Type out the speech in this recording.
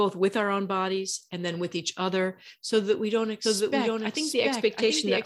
both with our own bodies and then with each other so that we don't expect i think the expectation that